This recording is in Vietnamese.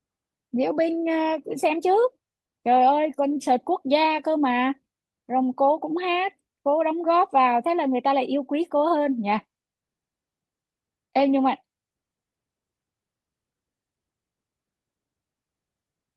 Diễu binh à, cứ xem trước trời ơi concert quốc gia cơ mà Rồng cô cũng hát cô đóng góp vào thế là người ta lại yêu quý cô hơn nha em nhưng mà